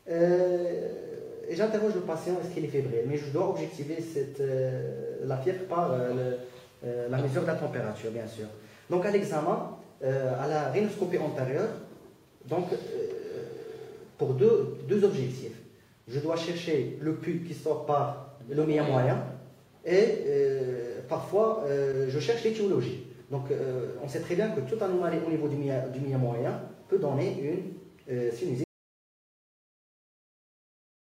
Euh, et j'interroge le patient, est-ce qu'il est fébrile Mais je dois objectiver cette, euh, la fièvre par la mesure de la température, bien sûr. Donc à l'examen, à la rhinoscopie antérieure, donc pour deux, objectifs. Je dois chercher le pub qui sort par le mien moyen et euh, parfois euh, je cherche l'étiologie. Donc euh, on sait très bien que toute anomalie au niveau du mien, moyen peut donner une sinusite